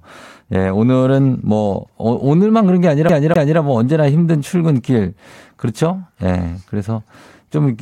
예, 오늘은 뭐, 어, 오늘만 그런 게 아니라 뭐 언제나 힘든 출근길. 그렇죠? 예, 그래서 좀